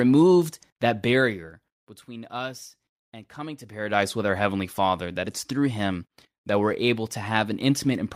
removed that barrier between us and coming to paradise with our Heavenly Father, that it's through Him that we're able to have an intimate and